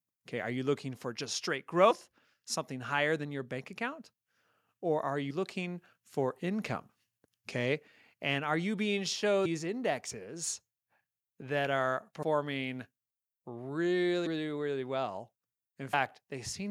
Okay. Are you looking for just straight growth, something higher than your bank account? Or are you looking for income? Okay. And are you being showed these indexes that are performing really, really, really well? In fact, they seem